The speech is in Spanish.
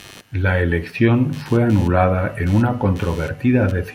La elección fue anulada en una controvertida